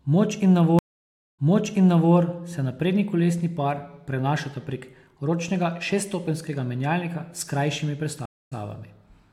Moč in navor se na prednji kolesni par prenašata prek ročnega šeststopenjskega menjalnika s krajšimi prestavami.